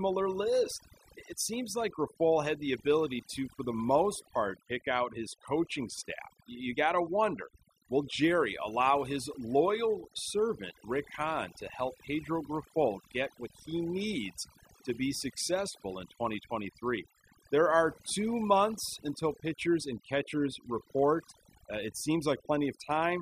similar list? It seems like Grifol had the ability to, for the most part, pick out his coaching staff. You got to wonder will Jerry allow his loyal servant, Rick Hahn, to help Pedro Grifol get what he needs to be successful in 2023? There are two months until pitchers and catchers report. Uh, it seems like plenty of time,